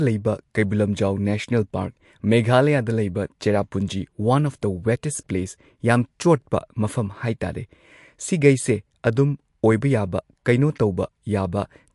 ꯂꯩꯕ Keibul Lamjao national park ꯃꯦꯘꯥꯂꯌꯥꯗ ꯂꯩꯕ ꯆꯦꯔꯥꯄꯨꯟꯖꯤ one of the wettest place ꯌꯥꯝ ꯆꯣꯠꯄ ꯃꯐꯝ ꯍꯥꯏ ꯇꯥꯔꯦ ꯁꯤꯒꯩꯁꯦ ꯑꯗꯨꯝ ꯑꯣꯏꯕ ꯌꯥꯕ ꯀꯩꯅꯣ ꯇꯧꯕ ꯌꯥꯕ